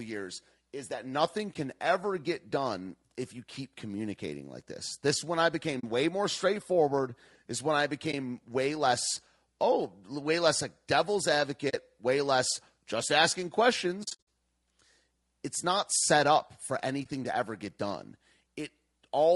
years is that nothing can ever get done if you keep communicating like this. This when I became way more straightforward is when I became way less oh, way less like devil's advocate, way less just asking questions. It's not set up for anything to ever get done. It